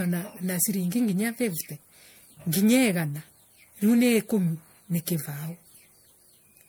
na siringi nginya fefte. nginya igana. riu ni ikumi. kivau.